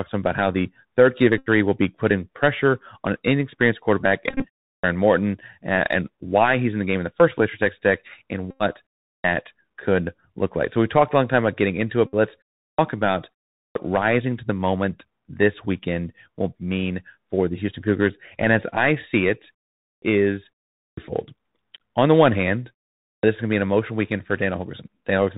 talk some about how the third key to victory will be putting pressure on an inexperienced quarterback and Behren Morton and why he's in the game in the first place for Texas Tech and what that could look like. So we talked a long time about getting into it, let's talk about what rising to the moment this weekend will mean for the Houston Cougars. And as I see it, is twofold. On the one hand, this is going to be an emotional weekend for Dana Holgorsen. Dana Holgorsen